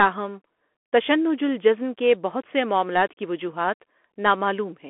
تاہم، تشنّج الجضن کے بہت سے معاملات کی وجوہات نامعلوم ہیں۔